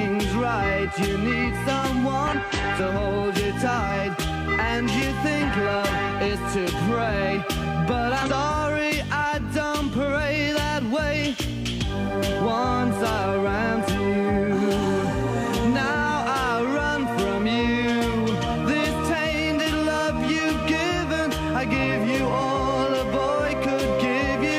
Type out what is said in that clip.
but you need someone to hold you tight. And you think love is to pray, but I'm sorry I